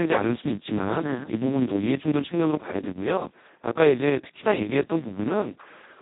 않을 수는 있지만 네. 이 부분도 이해충돌 측면으로 봐야 되고요. 아까 이제 특히나 얘기했던 부분은